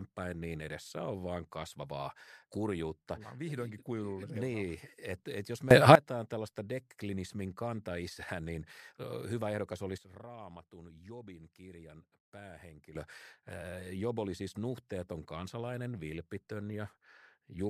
eteenpäin niin edessä on vaan kasvavaa kurjuutta. Vihdoinkin kuilulla. Niin, että et jos me haetaan tällaista deklinismin kantaisää, niin hyvä ehdokas olisi raamatun Jobin kirjan päähenkilö. Job oli siis nuhteeton kansalainen, vilpitön ja